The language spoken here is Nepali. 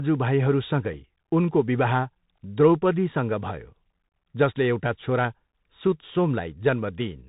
दाजु भाइहरूसँगै उनको विवाह द्रौपदीसँग भयो जसले एउटा छोरा सुतसोमलाई जन्म दिइन्।